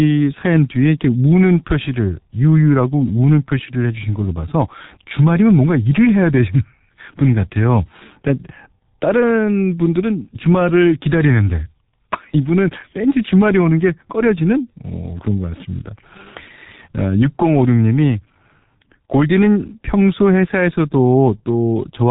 사연 뒤에 이렇게 우는 표시를 유유라고 우는 표시를 해주신 걸로 봐서 주말이면 뭔가 일을 해야 되는분 같아요. 그러니까 다른 분들은 주말을 기다리는데 아, 이분은 왠지 주말이 오는 게 꺼려지는 오, 어, 그런 것 같습니다. 6056님이 아, 골디는 평소 회사에서도 또 저와